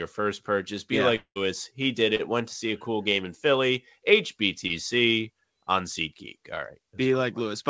your first purchase. Be yeah. like Lewis. He did it. Went to see a cool game in Philly. HBTC on SeatGeek. All right. Be like Lewis.